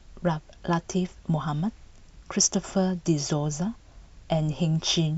Latiff Mohamed Christopher De Souza and Heng Cheng